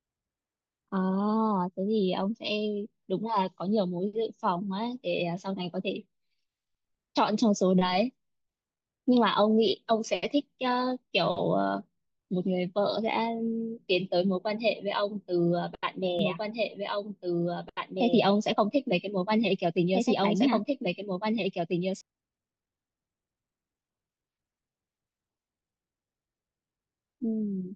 ờ thế thì ông sẽ đúng là có nhiều mối dự phòng ấy để à, sau này có thể chọn trong số đấy nhưng mà ông nghĩ ông sẽ thích ờ, kiểu ờ, một người vợ sẽ tiến tới mối quan hệ với ông từ ờ, bạn bè à thế thì ông sẽ không thích mấy cái mối quan hệ kiểu tình yêu sét đánh ha ừ